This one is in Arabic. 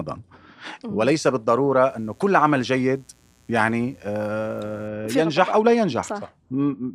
رمضان وليس بالضروره انه كل عمل جيد يعني آه ينجح او لا ينجح صح.